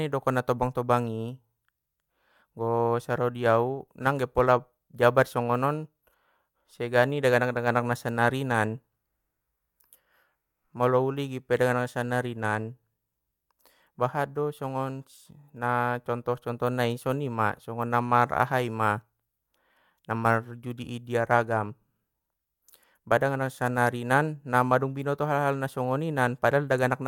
naidokon na tobang tobang i! Bo saro diau, nangge pola jabar songonon, sega ni daganak daganak na sannarinan. Molo uligin pe daganak na sannarinan, bahat do songon na contoh contoh nai sonima songon na mar ahai ma, na marjudi iaragam, kadang na sanarinan na mandung binoto hal hal na songoninan padahal daganak